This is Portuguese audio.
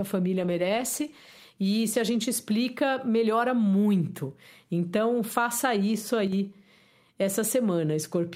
a família merece. E se a gente explica, melhora muito. Então, faça isso aí essa semana, escorpião.